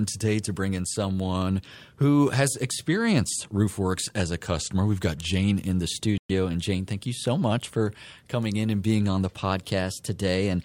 today to bring in someone who has experienced RoofWerks as a customer. We've got Jane in the studio, and Jane, thank you so much for coming in and being on the podcast today. And